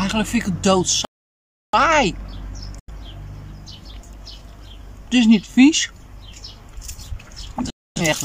Eigenlijk vind ik het doodsaai. Het is niet vies. Het is niet echt